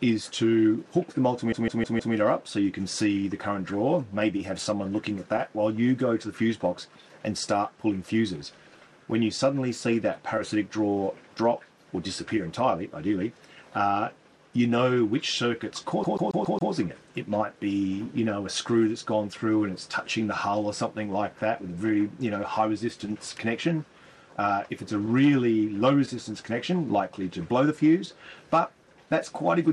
is to hook the multimeter up so you can see the current draw, maybe have someone looking at that while you go to the fuse box and start pulling fuses. When you suddenly see that parasitic draw drop or disappear entirely, ideally, uh, you know which circuit's causing it. It might be, you know, a screw that's gone through and it's touching the hull or something like that with a very, you know, high resistance connection uh, if it's a really low resistance connection, likely to blow the fuse, but that's quite a good